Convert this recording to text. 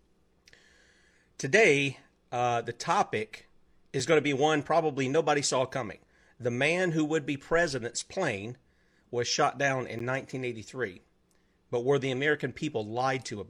today, uh, the topic is going to be one probably nobody saw coming. The man who would be president's plane was shot down in 1983, but were the American people lied to